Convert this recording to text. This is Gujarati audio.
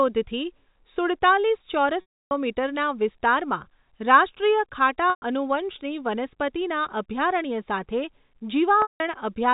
શોધથી સુડતાલીસ ચોરસ કિલોમીટરના વિસ્તારમાં રાષ્ટ્રીય ખાટા અનુવંશની વનસ્પતિના અભયારણ્ય સાથે જીવાવરણ